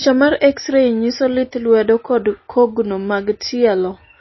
mar x ray nyiso lith lwedo kod kogno mag tielo